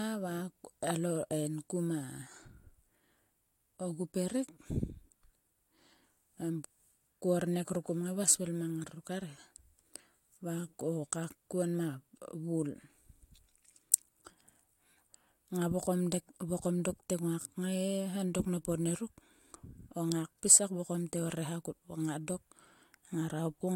va vaalo edo enku ma. ogu puirik em ko ornek ruk kum vua svil mang ngar ruk arhe. Va ko kak tkuo va vul. Ngak vokom do te nguak ngai he dok nop o nieruk. O ngak pis he kvokom te o reha kuo ma dok. Ngara hopku